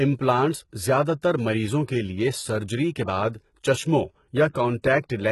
implants زیادہ تر مریضوں کے لیے سرجری کے بعد چشموں یا کانٹیکٹ